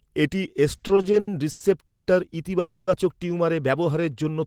এটি oestrogen receptor ইতিবাচক টিউমারে ব্যবহারের জন্য